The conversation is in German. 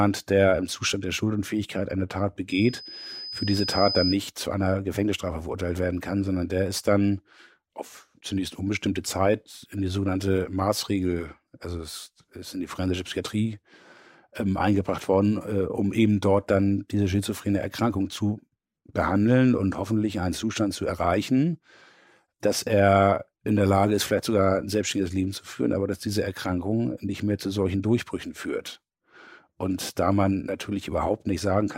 jemand, der im Zustand der Schuldunfähigkeit eine Tat begeht, für diese Tat dann nicht zu einer Gefängnisstrafe verurteilt werden kann, sondern der ist dann auf zunächst unbestimmte Zeit in die sogenannte Maßregel, also es ist in die forensische Psychiatrie ähm, eingebracht worden, äh, um eben dort dann diese schizophrene Erkrankung zu behandeln und hoffentlich einen Zustand zu erreichen, dass er in der Lage ist, vielleicht sogar ein selbstständiges Leben zu führen, aber dass diese Erkrankung nicht mehr zu solchen Durchbrüchen führt. Und da man natürlich überhaupt nicht sagen